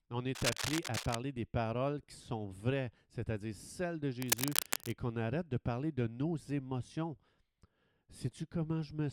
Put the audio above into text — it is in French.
On est appelé à parler des paroles qui sont vraies, c'est-à-dire celles de Jésus, et qu'on arrête de parler de nos émotions. Sais-tu comment je me